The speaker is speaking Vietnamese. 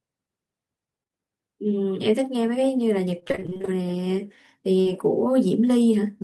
Ừm, Em thích nghe mấy cái như là nhạc Trịnh rồi nè Thì của Diễm Ly hả?